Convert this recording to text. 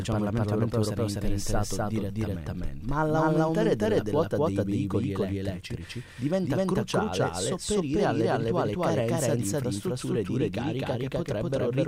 diciamo, il Parlamento europeo se ne è interessato direttamente, ma all'aumentare della quota dei veicoli elettrici diventa cruciale sopperire all'eventuale carenza di infrastrutture di ricarica che potrebbero